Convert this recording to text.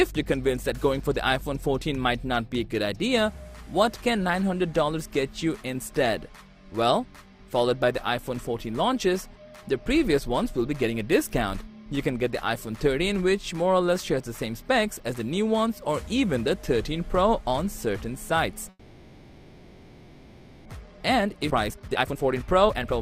if you're convinced that going for the iPhone 14 might not be a good idea, what can $900 get you instead? Well, followed by the iPhone 14 launches, the previous ones will be getting a discount, you can get the iPhone 13 which more or less shares the same specs as the new ones or even the 13 Pro on certain sites. And if price, the iPhone 14 Pro and Pro